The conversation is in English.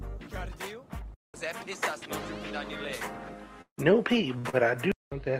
you got a deal? Was that piss I smelled dripping your leg? No P, but I do want that